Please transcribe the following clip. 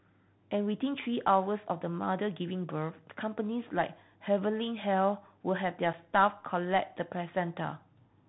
and within three hours of the mother giving birth companies like Heavenly Health will have their staff collect the placenta